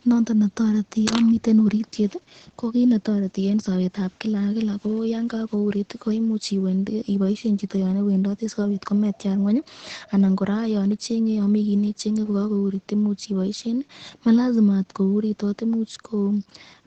noton netoreti yon miten urityet, Yan kakourit koimuch iboisyen chito Yan iwendoti sikobit kometyar ngwenyi ,anan kora nyon mi kiy nechenge koimuch iboisyen, ma lazima kouritot imuch ko